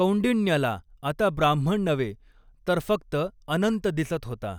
कौंडिण्यला आता ब्राह्मण नव्हे, तर फक्त अनंत दिसत होता.